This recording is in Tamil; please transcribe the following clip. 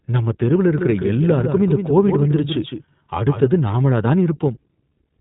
நம்ம தெருவுல இருக்கற எல்லாருக்கும் இந்த கோவிட் வந்துருச்சு, அடுத்தது நாமளா தான் இருப்போம்.